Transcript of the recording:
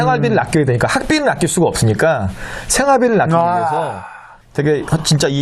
생활비를 음. 아껴야 되니까 학비는 아낄 수가 없으니까 생활비를 아끼기 위해서. 아. 되게 아, 진짜